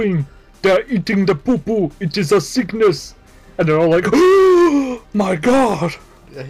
doing. They're eating the poo poo. It is a sickness. And they're all like, oh, my god. Yeah,